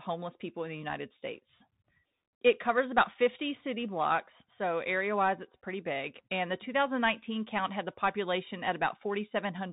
homeless people in the United States. It covers about 50 city blocks, so area wise, it's pretty big. And the 2019 count had the population at about 4,700